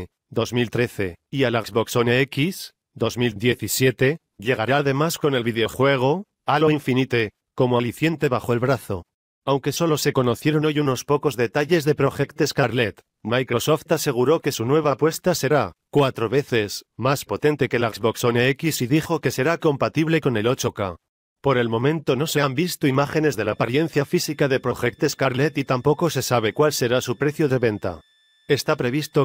2013 y la Xbox One X 2017, llegará además con el videojuego Halo Infinite como aliciente bajo el brazo. Aunque solo se conocieron hoy unos pocos detalles de Project Scarlett. Microsoft aseguró que su nueva apuesta será, cuatro veces, más potente que la Xbox One X y dijo que será compatible con el 8K. Por el momento no se han visto imágenes de la apariencia física de Project Scarlett y tampoco se sabe cuál será su precio de venta. Está previsto